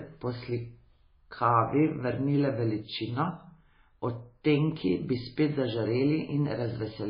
poslikavi vrnile veličino, odtenki bi spet zažareli in razveseljevali